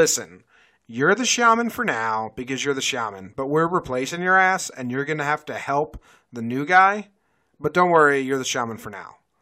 "Listen, you're the shaman for now because you're the shaman, but we're replacing your ass and you're going to have to help the new guy, but don't worry, you're the shaman for now."